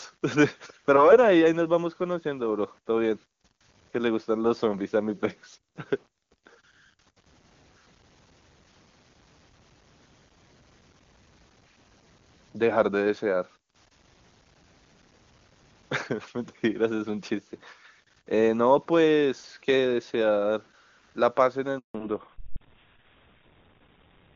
Pero bueno, ahí, ahí nos vamos conociendo, bro. Todo bien. Que le gustan los zombies a mi pez. Dejar de desear. Mentiras, es un chiste. Eh, no, pues que desear la paz en el mundo.